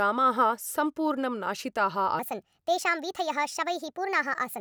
ग्रामाः सम्पूर्णं नाशिताः आसन्, तेषां वीथयः शवैः पूर्णाः आसन्।